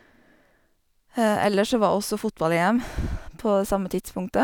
Ellers så var også fotball-EM på det samme tidspunktet.